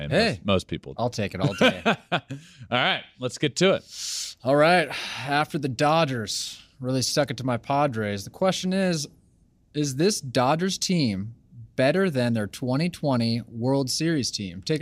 and hey, most, most people. I'll take it all day. all right, let's get to it. All right, after the Dodgers really stuck it to my Padres, the question is: Is this Dodgers team better than their 2020 World Series team? Take